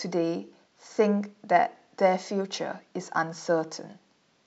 today think that their future is uncertain